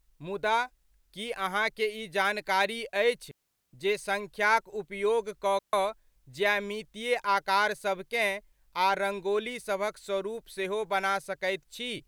मुदा, की अहाँकेँ ई जानकारी अछि जे सङ्ख्याक उपयोग कऽ कऽ ज्यामितीय आकारसभकेँ आ रंगोली सभक स्वरुप सेहो बना सकैत छी?